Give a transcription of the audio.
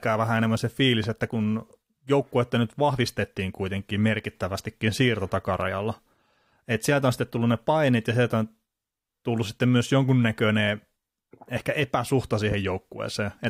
ehkä vähän enemmän se fiilis, että kun joukkuetta nyt vahvistettiin kuitenkin merkittävästikin siirtotakarajalla, että sieltä on sitten tullut ne painit ja sieltä on tullut sitten myös jonkunnäköinen ehkä epäsuhta siihen joukkueeseen. Et